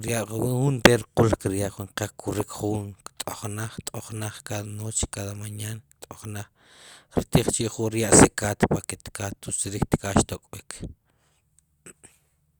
kery'a ver rqul kery'a jun qakwirk jun kt'ojnaj kt'ojnaj kada noch kada mañan kt'ojnaj kertij chi jun ry'a sakat pake tkal tutzrin tal xtok'wik